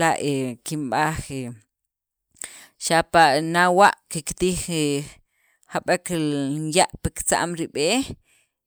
la' kinb'aj he, xapa' nawa' kiktij he jab'ek ya' piktza'm rib'e'